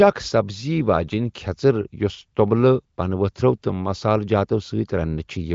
اکھ سَبزی واجٮ۪ن کھیژر یوٚس توٚمُلہٕ ، پنہٕ ؤتھرو تہٕ مصالہ جاتو سۭتۍ رننہٕ